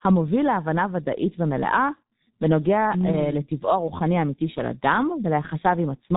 המוביל להבנה ודאית ומלאה בנוגע אה, mm. uh, לטבעו הרוחני האמיתי של אדם וליחסיו עם עצמו,